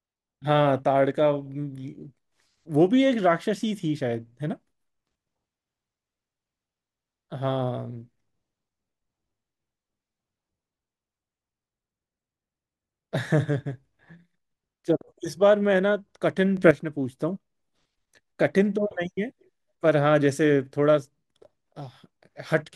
हाँ ताड़का वो भी एक राक्षसी थी शायद है ना हाँ चलो इस बार मैं ना कठिन प्रश्न पूछता हूँ कठिन तो नहीं है पर हाँ जैसे थोड़ा आ, हटके